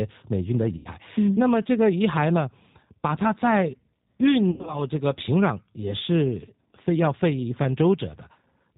美军的遗骸。那么这个遗骸呢？把它再运到这个平壤也是费要费一番周折的，